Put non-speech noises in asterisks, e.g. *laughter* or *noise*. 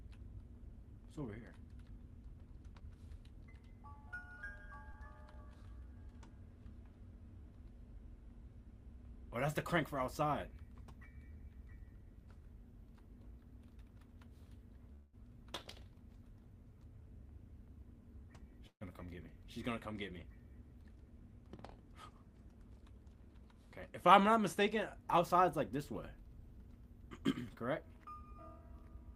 It's over here? Oh, that's the crank for outside. She's gonna come get me. She's gonna come get me. *gasps* okay. If I'm not mistaken, outside's like this way. *clears throat* Correct?